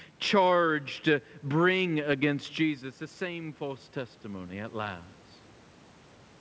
charge to bring against Jesus, the same false testimony. At last.